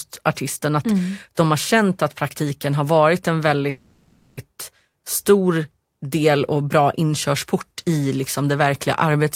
just artisten. Att mm. de har känt att praktiken har varit en väldigt stor del och bra inkörsport i liksom det verkliga